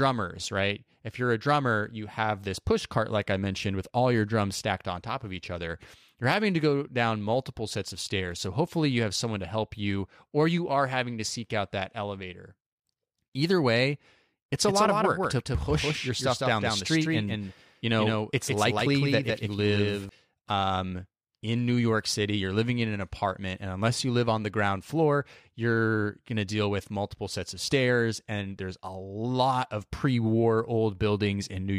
drummers, right? If you're a drummer, you have this push cart, like I mentioned, with all your drums stacked on top of each other. You're having to go down multiple sets of stairs. So hopefully you have someone to help you, or you are having to seek out that elevator. Either way, it's a lot of work to push your stuff down the street. And, you know, it's likely that if you live, um, in New York City, you're living in an apartment, and unless you live on the ground floor, you're going to deal with multiple sets of stairs. And there's a lot of pre war old buildings in New